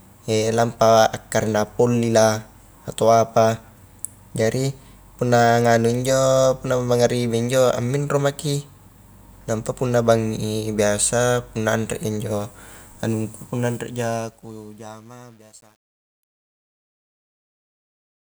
lampa karena volli lah atau apa, jari punna nganu injo punna mangaribi injo aminro maki, nampa punna bangngi i biasa punna anre injo anungku punna anreja kujama biasa a gemnga mange,